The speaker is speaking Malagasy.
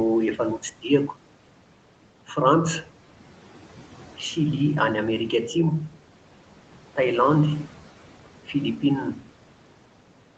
efa notsidihako: Frantsa, Shily any Amerika Atsimo, Thailandy, Filipina